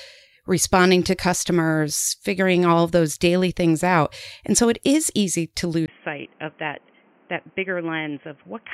responding to customers, figuring all of those daily things out. And so it is easy to lose sight of that that bigger lens of what